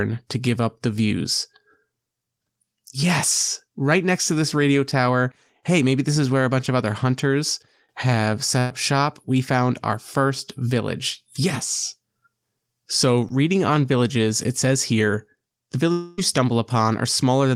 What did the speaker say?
to give up the views. Yes, right next to this radio tower. Hey, maybe this is where a bunch of other hunters have set up shop. We found our first village. Yes. So, reading on villages, it says here the villages stumble upon are smaller than